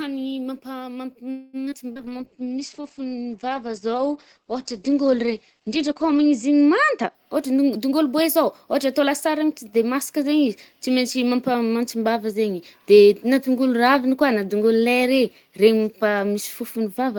ny mapaha-mampimantsim-bava mamp-misy fôfognin’ny vava zaoo. Ôhatra dingolo regny, ndrindra kô amin’izy igny manta a, ôhatra dingo-dingolo be zaoo, ôhatra atô lasary regny tsy de masaka zaigny izy, tsy maitsy mampa mantsim-bava zaigny. De na dingolo raviny koà na dingolo lay regny, regny mampa-misy fofogny vava